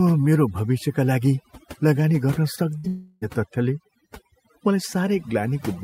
मेरो भविष्यका लागि लगानी गर्न सक्दिनँ तथ्यले मलाई साह्रै ग्लानीको